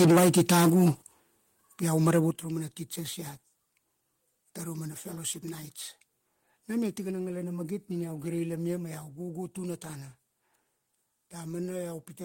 invaiti tagu, pi iau maravut ra mana teachers iat tarauman fellowshpi nights. Nam ia tikana ngalana magit ni iau gireilam ia ma iau gugu tuna tana. Damana iau pite